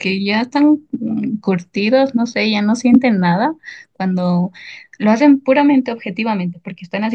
que ya están mm, curtidos, no sé, ya no sienten nada cuando lo hacen puramente objetivamente porque están